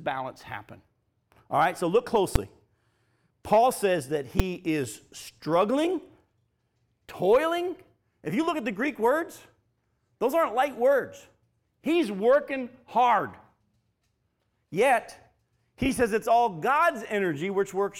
balance happen. All right, so look closely. Paul says that he is struggling, toiling. If you look at the Greek words, those aren't light words. He's working hard. Yet, he says it's all God's energy which works